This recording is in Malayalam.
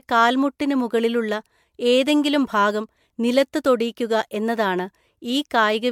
കാൽമുട്ടിന് മുകളിലുള്ള ഏതെങ്കിലും ഭാഗം നിലത്ത് തൊടീക്കുക എന്നതാണ് ഈ കായിക